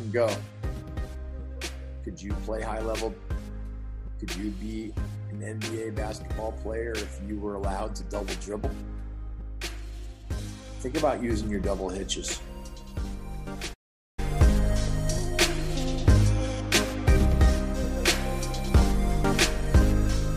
and go. Could you play high level? Could you be an NBA basketball player if you were allowed to double dribble? think about using your double hitches.